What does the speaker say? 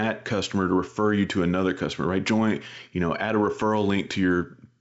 that customer to refer you to another customer, right? Join, you know, add a referral link to your